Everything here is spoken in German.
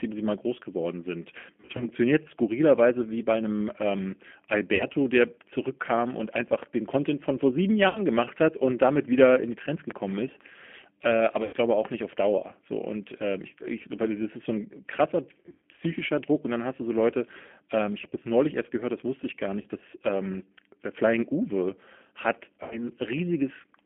dem sie mal groß geworden sind. Das funktioniert skurrilerweise wie bei einem ähm, Alberto, der zurückkam und einfach den Content von vor sieben Jahren gemacht hat und damit wieder in die Trends gekommen ist. Äh, aber glaube auch nicht auf Dauer. So und ähm, ich, ich, weil das ist so ein krasser psychischer Druck und dann hast du so Leute. Ähm, ich habe das neulich erst gehört, das wusste ich gar nicht, dass ähm, Flying Uwe hat ein riesiges